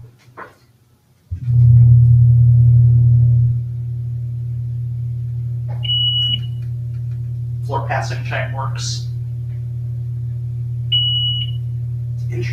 passing time works.